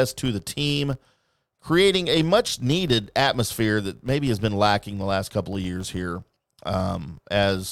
to the team, creating a much needed atmosphere that maybe has been lacking the last couple of years here. Um, as